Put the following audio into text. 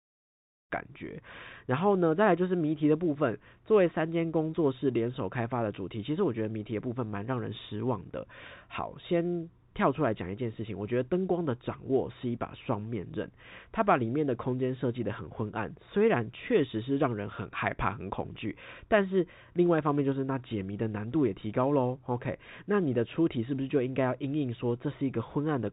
让你害怕的感觉。然后呢，再来就是谜题的部分，作为三间工作室联手开发的主题，其实我觉得谜题的部分蛮让人失望的。好，先。跳出来讲一件事情，我觉得灯光的掌握是一把双面刃，它把里面的空间设计的很昏暗，虽然确实是让人很害怕、很恐惧，但是另外一方面就是那解谜的难度也提高喽。OK，那你的出题是不是就应该要因应说这是一个昏暗的